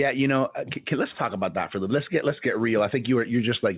yeah, you know, uh, let's talk about that for a little. Let's get let's get real. I think you're you're just like